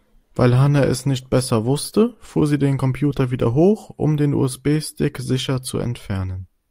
Weil Hanna es nicht besser wusste, fuhr sie den Computer wieder hoch, um den USB-Stick sicher zu entfernen.